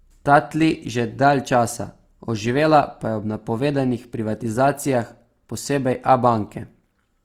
Ta tli že dalj časa, oživela pa je ob napovedanih privatizacijah, posebej Abanke.